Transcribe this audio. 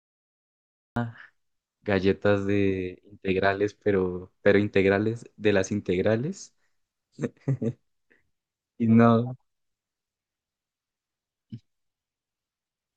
galletas de integrales, pero, pero integrales de las integrales. Y no,